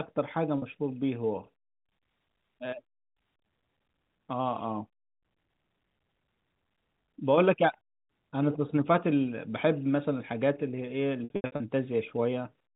اكتر حاجة مشهور بيه هو اه اه آه. بقول لك انا التصنيفات اللي بحب مثلا الحاجات اللي هي ايه اللي فيها فانتازيا شويه